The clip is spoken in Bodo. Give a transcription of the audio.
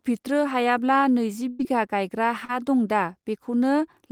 होफित्रो हायाब्ला नैजि बिधा गाइग्रा हा दंदा, बेखौनो